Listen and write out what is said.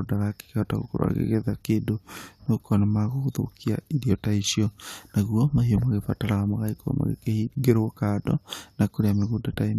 ndagakĩkĩhota gũkorwo agĩgĩetha kĩndũ no ukona magũgũthũkia irio ta icio. Naguo, mahiũ magĩbataraga magĩkorwo magĩkĩhingĩrwo kando, na kũrĩa mĩgunda ta ĩno